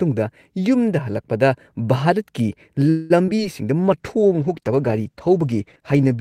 ꯃꯇꯨꯡꯗ, ꯌꯨꯝꯗ ꯍꯜꯂꯛꯄꯗ ꯚꯥꯔꯠꯀꯤ ꯂꯝꯕꯤꯁꯤꯡꯗ ꯃꯊꯣꯡ ꯍꯨꯛꯇꯕ ꯒꯥꯔꯤ ꯊꯧꯕꯒꯤ ꯍꯩꯅꯕꯤ